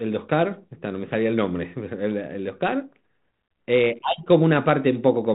el de Oscar, está, no me salía el nombre, el, el de Oscar Eh, hay como una parte un poco